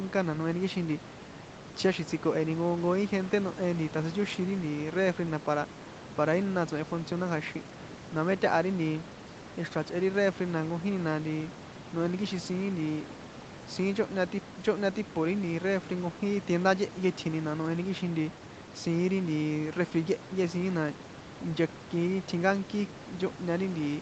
na noheni kixin nti ticháxi̱n tsjiko̱heni nko nkojin gente nohe tjasiyóxin ri nti refri na para para jína tso̱hen funcionar kja̱xin na mé taha ri n ti ixra̱ chꞌe ri refri na nkojin na nti siín nti siín nchóhña ti nchóhña tipo ri refri tienda yéhye itji̱ni na noeheni kixin nti siín ri nti refri yéhyé siín na nchekin ri tjinkánki nchóhan ri nti